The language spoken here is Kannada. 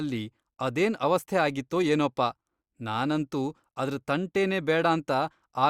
ಅದೇನ್ ಅವಸ್ಥೆ ಆಗಿತ್ತೋ ಏನೋಪ, ನಾನಂತೂ ಅದ್ರ್ ತಂಟೆನೇ ಬೇಡಾಂತ ಆ